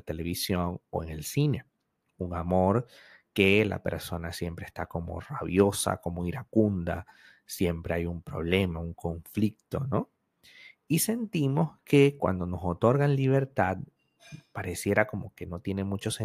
televisión o en el cine. Un amor que la persona siempre está como rabiosa, como iracunda, siempre hay un problema, un conflicto, ¿no? Y sentimos que cuando nos otorgan libertad pareciera como que no tiene mucho